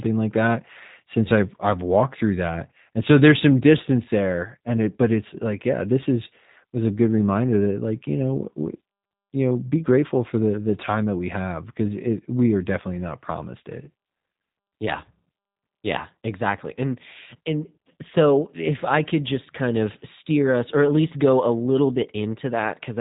something like that since I've I've walked through that. And so there's some distance there and it but it's like yeah, this is was a good reminder that like, you know, you know, be grateful for the the time that we have because it we are definitely not promised it. Yeah, yeah, exactly. And and so if I could just kind of steer us or at least go a little bit into that cuz